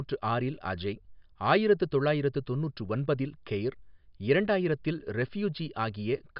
ஆறில் அஜய், ஆயிரத்து தொள்ளாயிரத்து தொண்ணூற்று ஒன்பதில் கெய்ர், இரண்டாயிரத்தில் ரெஃப்யூஜி ஆகிய